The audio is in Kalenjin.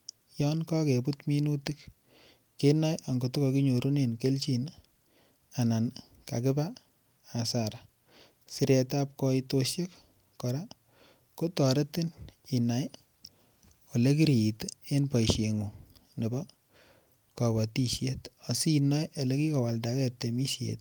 yon kakebut minutik angot ko ko kakinyorunen kelchin anan kakiba hasara siret ab koitosiek kora kotoretin. Inai Ole kirit en sonegung nebo kabatisiet asi inoe Ole kikowalda ge kabatisiet